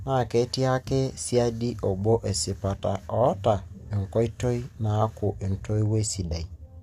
na ketii ake saidi obo"esipata" oata enkoitoi naaku entoiwoi sidai.